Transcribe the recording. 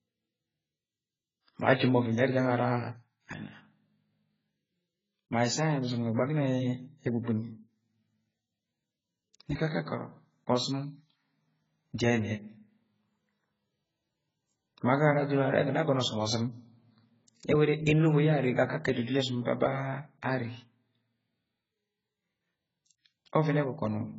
ma ajime ovẹn ye are jange ara ana ma ẹssẹ gangẹ ọzṫm nwẹ ẹgba ginang egbṫgbṫni ni ikọ akakẹ ọrọk ọzṫm ja ẹnẹp ma agagara adod arẹ ẹgọnọ yẹ agọnọ ọsọm ozṫm ẹwẹ ere anonbo yẹ arre ga akakẹ ẹdudu yẹ ọsọm ba arre ovẹn ẹgọgọnọ